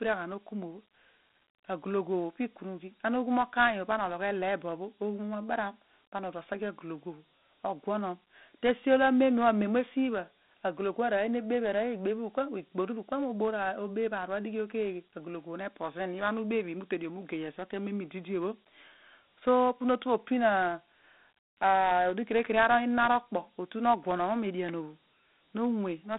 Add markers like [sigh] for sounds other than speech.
pira gha okum obho, agologu pi ikunighi, aghum okaany obho pa ana ologh eleebo bho oghumum obaram, paana oghi oseghe agologu egunon, ta ila amem, amon esibha [unintelligible] arooy igbor mu kua mo beebh aar obho adighe bho ke eghe ara gologu obho nepo zu ni, imute dio ma gei ezo, kezo bho ididi bho, esibho po otu opin odigh kere kere ara okpo otu no guonom edian bho no anwe no